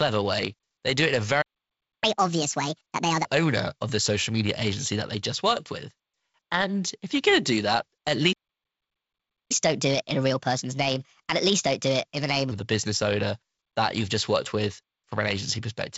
clever way. They do it in a very obvious way that they are the owner of the social media agency that they just worked with. And if you're going to do that, at least don't do it in a real person's name. And at least don't do it in the name of the business owner that you've just worked with from an agency perspective.